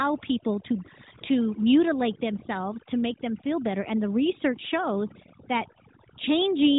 people to, to mutilate themselves to make them feel better. And the research shows that changing